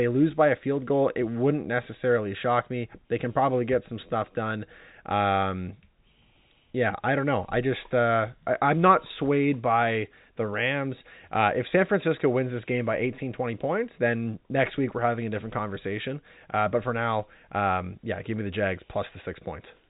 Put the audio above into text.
lose by a field goal, it wouldn't necessarily shock me. They can probably get some stuff done. Um, yeah, I don't know. I just uh, I, am not swayed by the Rams. Uh, if San Francisco wins this game by 18, 20 points, then next week we're having a different conversation. Uh, but for now, um, yeah, give me the Jags plus the six points.